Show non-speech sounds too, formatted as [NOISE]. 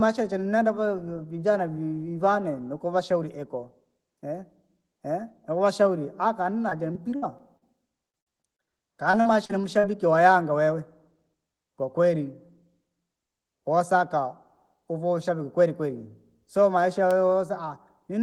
mache chenenda kwahiyo vo- vijana vii vane nikuvashauri ikoo. [HESITATION] na uwashauri aka anuna jee mpira, kaani maisha ni mashabiki wa yanga wewe, kwa kweri, woosaka, uvee ushabiki kweli kweri. Sooma maisha wewe woosakaa,